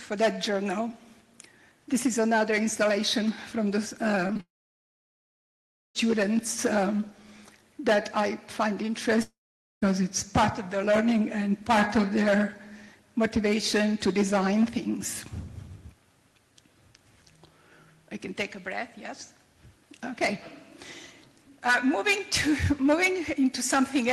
for that journal. This is another installation from, this, um, students um, that I find interesting because it's part of their learning and part of their motivation to design things. I can take a breath, yes? Okay. Uh, moving, to, moving into something